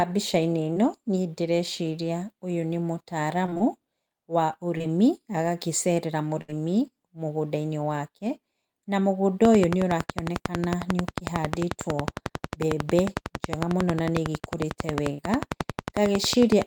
mbica-inĩ ĩno, niĩ ndĩreciria ũyũ nĩ mũtaaramu wa ũrĩmi agakĩcerera mũrĩmi mũgũnda-inĩ wake, na mũgũnda ũyũ nĩũrakĩonekana nĩ ũhandĩtwo mbembe njega mũno na nĩ igĩkũrĩte wega, ngagĩciria